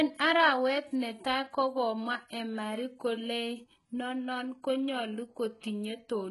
En arawet netai kogomwa Emery koleinonon konyolu kotinye